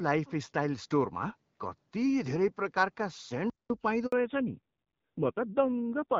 Lifestyle स्टोरमा कति धेरै प्रकारका सेन्टहरू पाइँदो रहेछ नि। म त दङ्ग परेँ।